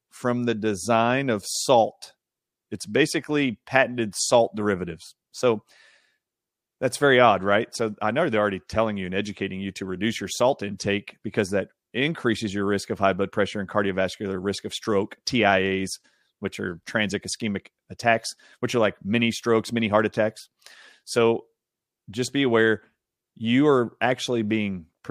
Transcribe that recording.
from the design of salt it's basically patented salt derivatives. So that's very odd, right? So I know they're already telling you and educating you to reduce your salt intake because that increases your risk of high blood pressure and cardiovascular risk of stroke, TIAs, which are transient ischemic attacks, which are like mini strokes, mini heart attacks. So just be aware you are actually being